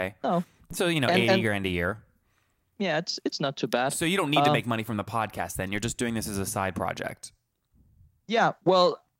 Oh. So you know, and, eighty and, grand a year. Yeah, it's it's not too bad. So you don't need uh, to make money from the podcast. Then you're just doing this as a side project. Yeah. Well,